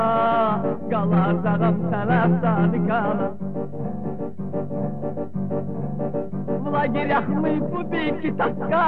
Galardanım selam salikala Vla giryahmı bu diki takkali